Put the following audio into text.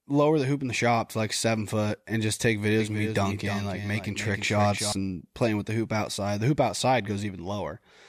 lower the hoop in the shop to like seven foot and just take videos of me dunking, like making trick shots and playing with the hoop outside. The hoop outside goes even lower.